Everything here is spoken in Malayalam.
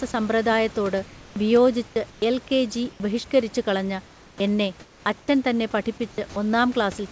സമ്പ്രദായത്തോട് വിയോജിച്ച് എൽ കെ ജി ബഹിഷ്കരിച്ചു കളഞ്ഞ എന്നെ അച്ഛൻ തന്നെ പഠിപ്പിച്ച് ഒന്നാം ക്ലാസ്സിൽ